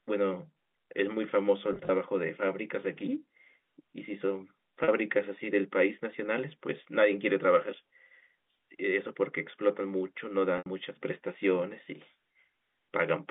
Bueno, es muy famoso el trabajo de fábricas aquí. Y si son fábricas así del país nacionales, pues nadie quiere trabajar. Eso porque explotan mucho, no dan muchas prestaciones y pagan